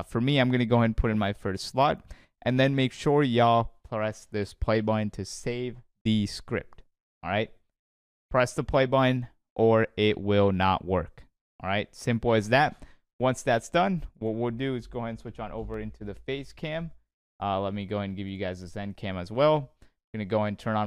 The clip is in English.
For me, I'm going to go ahead and put in my first slot and then make sure y'all press this play button to save the script. All right. Press the play button or it will not work. All right. Simple as that. Once that's done, what we'll do is go ahead and switch on over into the face cam. Uh, let me go ahead and give you guys this end cam as well. I'm going to go and turn on